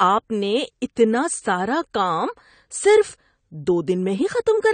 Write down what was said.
آپ نے اتنا سارا کام صرف دو دن میں ہی ختم کر